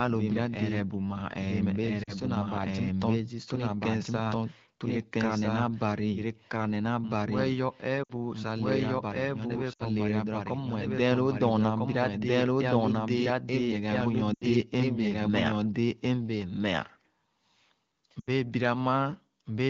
lo bira dẽẽ, bẽẽ meh ẽẽre bu mãã ẽẽ. Mbee zii su na baa zum tɔh twuni kén sãh yere kara neh na. Bari, m-ue-e yor eebu sah leera bari nyorne bẽẽ kor bari é doora kɔr m-mue dẽẽn lõõ dɔɔna bira déé é mbẽẽ me-ah Mbẽẽ bira mããn